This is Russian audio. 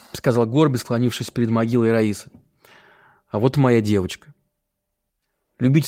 — сказал Горби, склонившись перед могилой Раисы. «А вот моя девочка. Любите